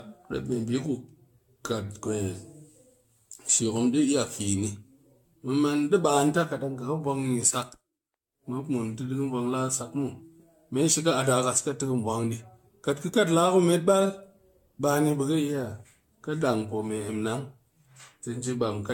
rep me she at a ass na, me yokom ani kat kɨ kat me la ku metbal ba'ani kɨ dang po me emnang ji vwang